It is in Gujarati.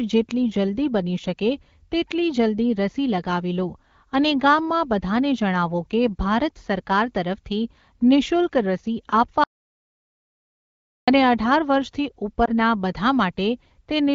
જ જેટલી જલદી બની શકે તેટલી જલદી રસી લગાવી લો અને ગામમાં બધાને જણાવો કે ભારત સરકાર તરફથી નિઃશુલ્ક રસી આપવામાં અને અઢાર વર્ષથી ઉપરના બધા માટે તે